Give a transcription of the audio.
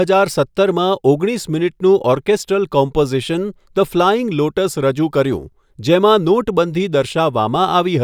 હજાર સત્તરમાં ઓગણીસ મિનિટનું orchestral composition 'the Flying Lotus' રજૂ કર્યું, જેમાં નોટબંધી દર્શાવવામાં આવી